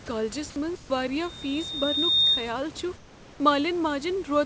کالجس منز واریاہ فیس برنک خیال چھ مالین ماجن روتلہ